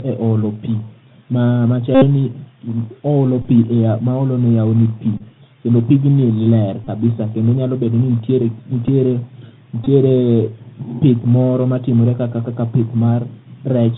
e olo pii, machalo ni oolo pii, maolo ne yao ni pii kendo pigni ler kabisa, kendo nyalo bedo ni nitiere pith moro matimore kaka pith mar rech